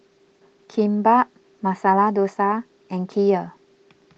Kimbap Masala Dosa and Kheer